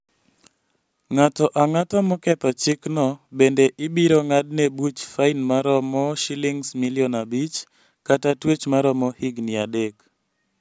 Ng'ato ang'ata moketho chikno bende ibiro ng'adne buch fain maromo Sh5 million kata tuech maromo higni adek.